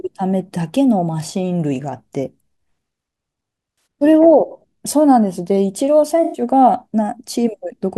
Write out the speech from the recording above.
るためだけのマシン類があって、それを、そうなんです。で、イチロー選が、な、チーム、どこ